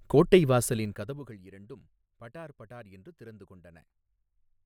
கோட்டை வாசலின் கதவுகள் இரண்டும் படார் படார் என்று திறந்துகொண்டன.